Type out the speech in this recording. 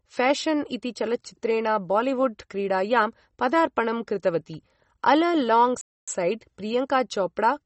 fashion इति चलच्चित्रेण बालिवुड् क्रीडायां पदार्पणं कृतवती, alongside Priyanka Chopra,